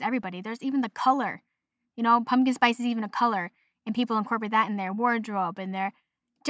everybody. There's even the color. You know, pumpkin spice is even a color, and people incorporate that in their wardrobe and their